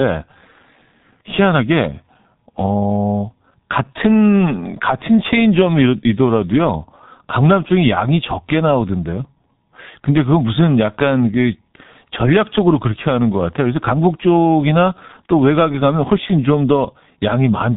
희한하게 어 같은 같은 체인점이더라도요 강남 쪽이 양이 적게 나오던데요. 근데 그건 무슨 약간 그 전략적으로 그렇게 하는 것 같아요. 그래서 강북 쪽이나 또 외곽에 가면 훨씬 좀 더 양이 많게